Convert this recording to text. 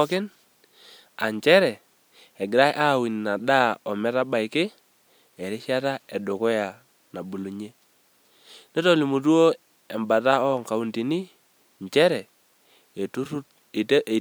pookin aa nchere egirai aun ina daa o metabaiki erishata e dukuya nabulunyie , netolimutuo embata oo nkauntini nchere